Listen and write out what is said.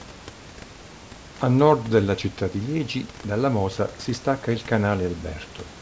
A Nord della città di Liegi, dalla Mosa si stacca il canale Alberto.